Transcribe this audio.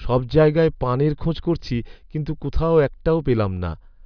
সব জায়গায় পানের খোঁজ করেছি কিন্তু কোথাও একটাও পেলাম না।